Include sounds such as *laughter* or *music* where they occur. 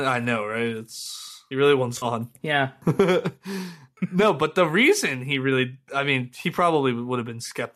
I know, right? It's he really wants on. Yeah. *laughs* no, but the reason he really I mean, he probably would have been skeptical